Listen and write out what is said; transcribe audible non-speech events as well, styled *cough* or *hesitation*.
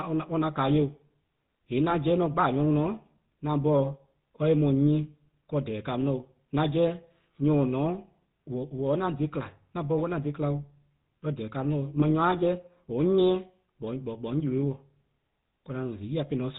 or *hesitation* 'ye 'an ka 'ye 'o. :yee' 'an 'jeh :mor 'on dhele: nyor+ dih-' 'an 'bhorn or 'ye-eh 'on 'nyi 'de :dhehehn ka 'di 'o. 'An 'jeh nyor+ :on :ne-a 'o *hesitation* on se-a 'an dhih :kma, 'an 'bhorn on 'ye 'an dhih :kma 'de :dhehehn: ka 'di 'o, nyor+ 'on 'nyieh-a 'on ybeh-uh 'o, 'ka 'an no :zai' 'de 'an